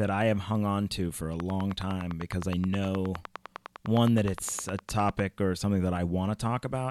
that I have hung on to for a long time because I know one that it's a topic or something that I want to talk about,